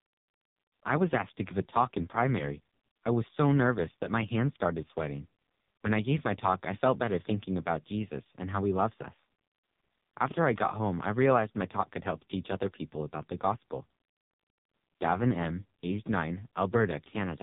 I was asked to give a talk in primary. I was so nervous that my hands started sweating. When I gave my talk, I felt better thinking about Jesus and how he loves us. After I got home, I realized my talk could help teach other people about the gospel. Davin M., aged 9, Alberta, Canada.